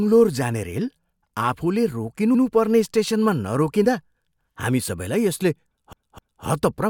बङ्गलोर जाने रेल आफूले रोकिनु पर्ने स्टेसनमा नरोकिँदा हामी सबैलाई यसले हतप्रभ